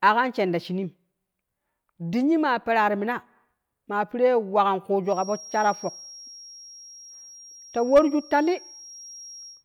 akan shen ta shiniim dinyi maa akan shen ta shiniim dinyi maa peraa ta mina maa pire wakan kuuju abo sha ta fok ta warju tali,